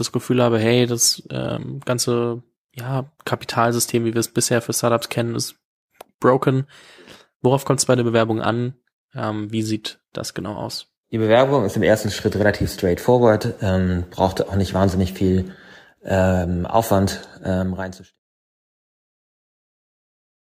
das Gefühl habe, hey, das ähm, ganze ja, Kapitalsystem, wie wir es bisher für Startups kennen, ist broken. Worauf kommt es bei der Bewerbung an? Ähm, wie sieht das genau aus? Die Bewerbung ist im ersten Schritt relativ straightforward, ähm, braucht auch nicht wahnsinnig viel ähm, Aufwand ähm, reinzustecken ähm, und ähm,